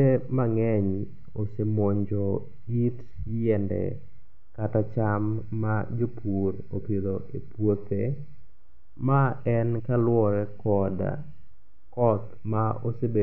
mang'eny osemonjo it yiende kata cham ma jopur opidho e puothe. Ma en kaluwore kod koth ma osebedo